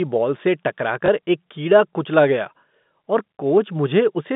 ball से टकरा कर एक कीड़ा कुचला गया और कोच मुझे उसे